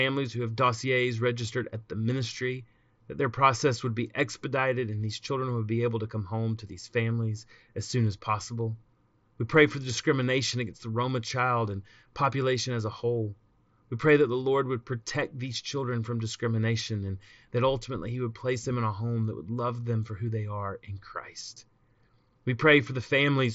families who have dossiers registered at the ministry, that their process would be expedited and these children would be able to come home to these families as soon as possible. We pray for the discrimination against the Roma child and population as a whole. We pray that the Lord would protect these children from discrimination and that ultimately He would place them in a home that would love them for who they are in Christ. We pray for the families